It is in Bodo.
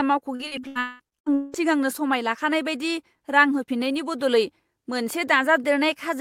मावख'गिरिफ्रा आंनो सिगांनो समाय लाखानाय बायदि रां होफिन्नायनि बदलै मोनसे दाजाबदेरनाय